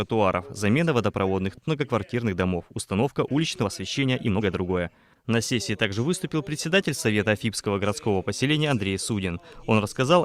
тротуаров, замена водопроводных многоквартирных домов, установка уличного освещения и многое другое. На сессии также выступил председатель Совета Афипского городского поселения Андрей Судин. Он рассказал